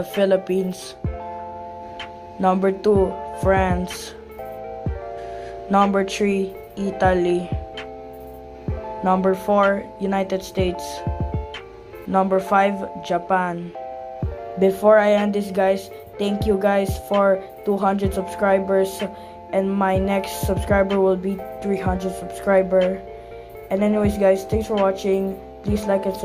Philippines. Number 2, France. Number 3, Italy. Number 4, United States. Number 5, Japan. Before I end this guys, thank you guys for 200 subscribers and my next subscriber will be 300 subscriber. And anyways guys, thanks for watching. Please like and